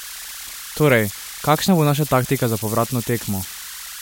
Torej, kakšna bo naša taktika za povratno tekmo?